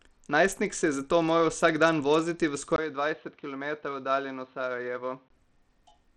Najstnik se je zato moral vsak dan voziti v skoraj dvajset kilometrov oddaljeno Sarajevo.